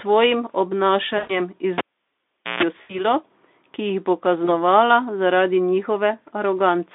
svojim obnašanjem silo, ki jih bo kaznovala zaradi njihove arogance.